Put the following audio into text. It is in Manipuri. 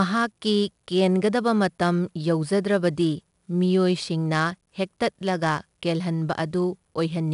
ꯃꯍꯥꯛꯀꯤ ꯀꯦꯟꯒꯗꯕ ꯃꯇꯝ ꯌꯧꯖꯗ꯭ꯔꯕꯗꯤ ꯃꯤꯑꯣꯏꯁꯤꯡꯅ ꯍꯦꯛꯇꯠꯂꯒ ꯀꯦꯜꯍꯟꯕ ꯑꯗꯨ